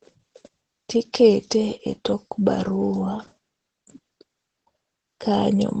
To ikete e tok barua kanyo